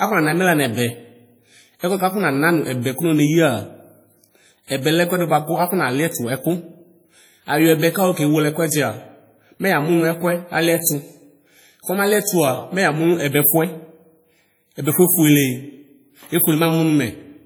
akɔnana mɛ lanʋ ɛbɛ kafɔ nana nʋ ɛbɛ kʋnɔ neyia ɛbɛ lɛ ɛkʋɛdi kʋ akɔna liɛtʋ ɛkʋ ayɔ ɛbɛ kayɔ kewele ɛkʋɛdia mɛ yamʋ nʋ ɛkʋɛ aliɛtʋ kɔmaliɛtʋa mɛ yamʋ nʋ ɛbɛfʋɛ ɛbɛfʋɛ efʋele efʋele mamʋ nʋ mɛ